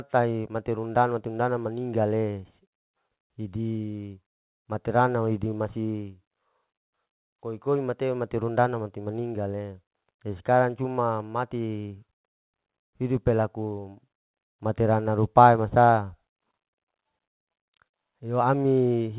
kata'e mater undana, mater undana maninggal'e, hidi materana hidi masi koi-koi mater, mater undana mati maninggal'e, jadi skarang cuman mati hidupe laku materana rupae masa, iyo ami